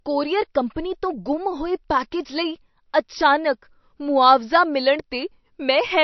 courier company ਤੋਂ ਗੁੰਮ ਹੋਏ ਪੈਕੇਜ ਲਈ ਅਚਾਨਕ ਮੁਆਵਜ਼ਾ ਮਿਲਣ 'ਤੇ ਮੈਂ